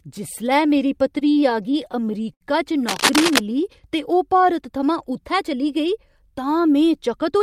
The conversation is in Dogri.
जिसलै मेरी भतरीआ गी अमरीका च नौकरी मिली ते ओह् भारत थमां उत्थै चली गेई तां में चकत